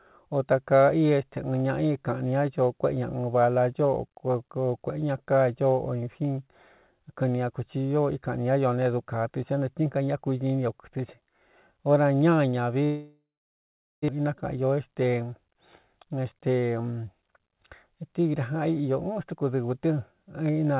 o takaa i éste ɨn ñāꞌa i kāꞌani ñá ño kuéꞌe ña ɨɨn balacóooo kuēꞌe ña káaīo oinfín kɨni ña kució í kaꞌni ñá io ne dukātɨ xá ne tín kaiñá kuiñiíni o kɨ̄tɨ́n xi ora ñáa ñāvi inákaꞌan io éte éstetigrejaan íꞌñō uɨn stɨku dɨvɨ̄ tɨ́